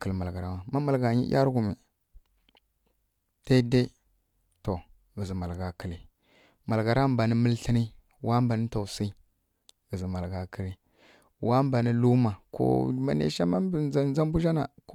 kǝlǝ malighari ma ma malagha nyi ˈyarighumǝ daidai to ghǝzǝ magha kǝli wa mbana tlǝn wa mbanǝ luma ko mbǝ nja nja mbwa gha na ko